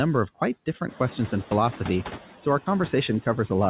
number of quite different questions in philosophy, so our conversation covers a lot